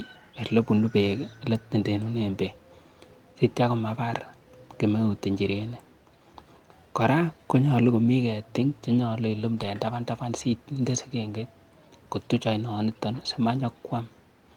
ele bunu beek ele itendenen beek sitya komabar kemeut njirenik. Kora konyolu komi ketik che nyolu ilumde en tabantaban sinde sigengit kotuch oinoniton simanyikwam